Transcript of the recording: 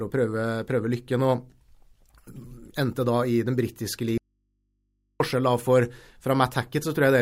å prøve, prøve lykken. Og endte da i den britiske ligaen. forskjell da for, fra Matt Hackett, så tror jeg det